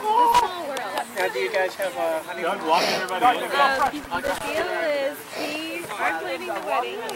Now, do you guys have a honeymoon? Don't walk everybody in. the deal is we planning the wedding. He